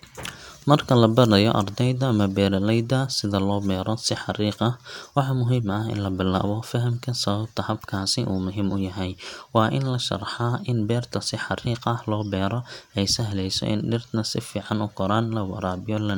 Marka la barayo ardayda ama beeraleyda sida loo beero si xariiq ah, waxaa muhiim ah in la bilaabo fahamka sababta habkaasi uu muhiim u yahay. Waa in la sharraxaa in beerta si xariiq ah loo beeraa ay sahlayso in dhirta si fiican u koraan, la waraabiyo, la